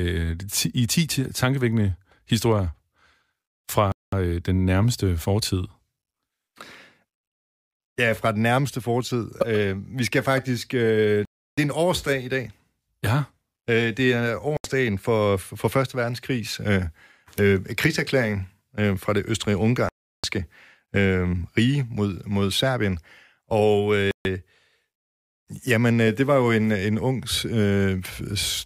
øh, i 10 tankevækkende historier fra øh, den nærmeste fortid. Ja, fra den nærmeste fortid. Øh, vi skal faktisk... Øh, det er en årsdag i dag. Ja. Øh, det er årsdagen for, for Første Verdenskrigs øh, øh, krigserklæring øh, fra det østrig-ungarske øh, rige mod, mod Serbien. Og... Øh, Jamen, øh, det var jo en, en ung øh,